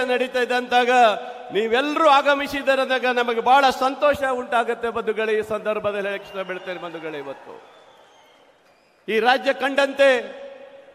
ನಡೀತಾ ಇದ್ದಂತಾಗ ನೀವೆಲ್ಲರೂ ಆಗಮಿಸಿದರದಾಗ ನಮಗೆ ಬಹಳ ಸಂತೋಷ ಉಂಟಾಗುತ್ತೆ ಬಂಧುಗಳೇ ಈ ಸಂದರ್ಭದಲ್ಲಿ ಹೇಳಕ್ಕೆ ಬೆಳಿತೇನೆ ಬಂಧುಗಳೇ ಇವತ್ತು ಈ ರಾಜ್ಯ ಕಂಡಂತೆ